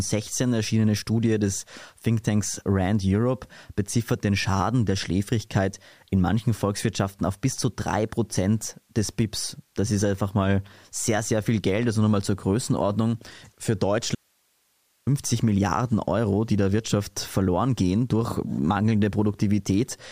2016 erschienene Studie des Thinktanks Rand Europe beziffert den Schaden der Schläfrigkeit in manchen Volkswirtschaften auf bis zu drei Prozent des BIPs. Das ist einfach mal sehr, sehr viel Geld. Also nochmal zur Größenordnung. Für Deutschland 50 Milliarden Euro, die der Wirtschaft verloren gehen durch mangelnde Produktivität.